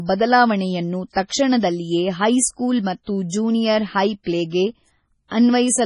ಬದಲಾವಣೆಯನ್ನು ತಕ್ಷಣದಲ್ಲಿಯೇ ಹೈಸ್ಕೂಲ್ ಮತ್ತು ಜೂನಿಯರ್ ಹೈ ಪ್ಲೇಗೆ ಅನ್ವಯಿಸಲಾಯಿತು.